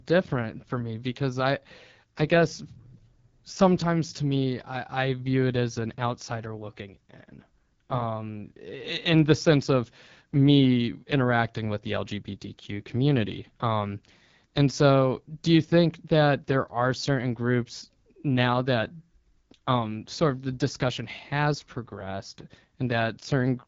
different for me because I, I guess sometimes to me, I, I view it as an outsider looking in. Hmm. Um, in the sense of me interacting with the LGBTQ community. Um, and so, do you think that there are certain groups now that um, sort of the discussion has progressed, and that certain